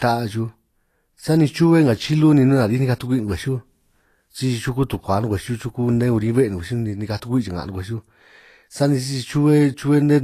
taa chuj sani chuhue nga chilu ni na'hue nari'ij nikaj tukwi' ngwej chuj, si chuku tukua nun ngwej chuj chuku nne urin be' huin ngwej chuj ni nikaj tukwi' cha'nga' ngwej chuj, sani sisi chuhue chuhue nne